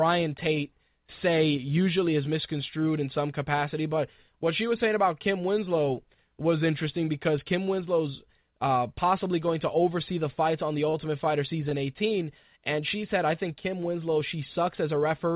Brian Tate say usually is misconstrued in some capacity. But what she was saying about Kim Winslow was interesting because Kim Winslow's uh, possibly going to oversee the fights on the Ultimate Fighter season 18, and she said, "I think Kim Winslow she sucks as a referee.